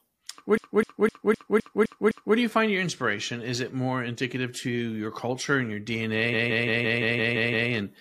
Where do you find your inspiration? Is it more indicative to your culture and your DNA and